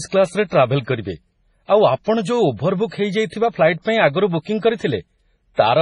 କ୍ଲାସ୍‌‌ରେ ଟ୍ରାଭେଲ୍‌ କରିବେ ଆଉ ଆପଣ ଯୋଉ ଓଭରବୁକ୍ ହେଇଯାଇଥିବା ଫ୍ଲାଇଟ୍‌‌ ପାଇଁ ଆଗରୁ ବୁକିଂ କରିଥିଲେ, ତା'ର